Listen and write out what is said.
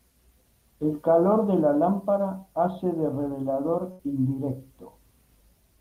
El calor de la lámpara hace de revelador indirecto.